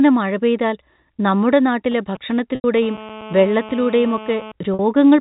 മഴ പെയ്താൽ നമ്മുടെ നാട്ടിലെ ഭക്ഷണത്തിലൂടെയും വെള്ളത്തിലൂടെയും ഒക്കെ രോഗങ്ങൾ